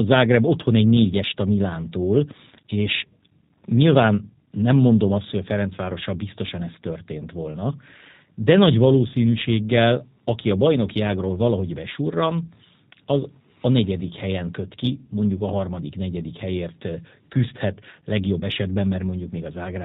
Zágreb otthon egy négyest a Milántól, és nyilván nem mondom azt, hogy a Ferencvárossal biztosan ez történt volna, de nagy valószínűséggel, aki a bajnoki ágról valahogy besurran, az a negyedik helyen köt ki, mondjuk a harmadik, negyedik helyért küzdhet legjobb esetben, mert mondjuk még az Ágrábnak